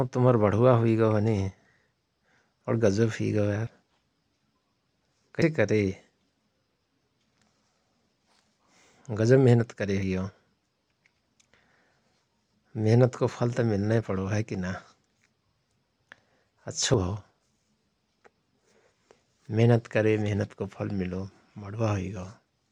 तुम्हर बढुवा हुइगओ हने? वण गजव हुईगओ आर । कैसे करे? गजव मेहनत करे हुईहओ । मेहनतको फल त मिल्नय पाणो हय कि ना? अच्छो भओ । मेहनत करे मेहनतको फल मिलो बढुवा हुइगओ ।